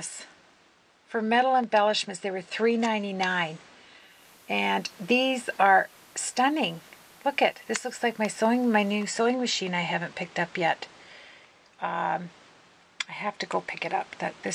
this. For metal embellishments, they were $3.99. And these are stunning. Look at, this looks like my sewing, my new sewing machine I haven't picked up yet. Um, I have to go pick it up. That This